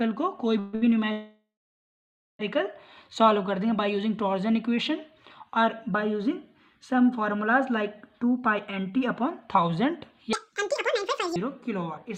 को कोई भी न्यूमेरिकल सॉल्व कर देंगे बाय यूजिंग टॉर्जन इक्वेशन और by using some formulas like two pi N T upon thousand या N T upon nine five five zero kilo